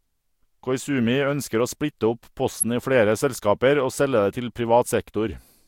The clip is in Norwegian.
Koizumi ønsker å splitte opp posten i flere selskaper og selge det til privat sektor.